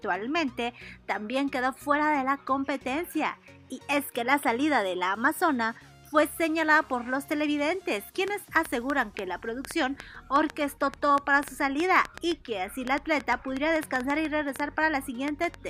actualmente también quedó fuera de la competencia. Y es que la salida de la Amazona fue señalada por los televidentes, quienes aseguran que la producción orquestó todo para su salida y que así la atleta podría descansar y regresar para la siguiente